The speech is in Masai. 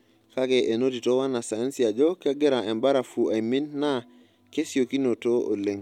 Kake enotito wanasayansi ajo kegira embarafu aimin naa kesiokinoto oleng.